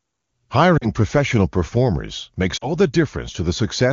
Hiring professional performers makes the difference to the success